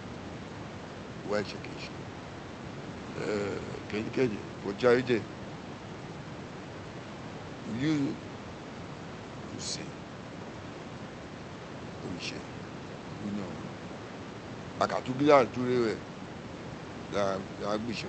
wa we owun itse kiri tse ee keni kede boja we de ulisen oritse o wino a ka tu gin di aa da tun rii ee gba gbi itse